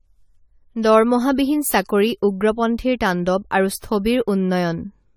দৰমহাবিহীন চাকৰি উগ্ৰপন্থীৰ তাণ্ডৱ আৰু স্থৱিৰ উন্নয়ণ